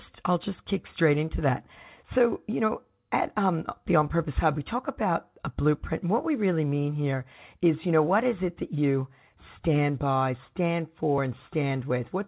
just, I'll just kick straight into that. So, you know, at um, the On Purpose Hub, we talk about a blueprint. And what we really mean here is, you know, what is it that you stand by, stand for, and stand with?